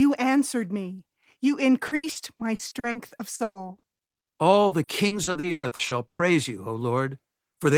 you answered me. You increased my strength of soul. All the kings of the earth shall praise you, O Lord, for they